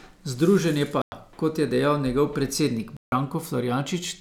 Združenje pa, kot je dejal njegov predsednik Branko Florjanič,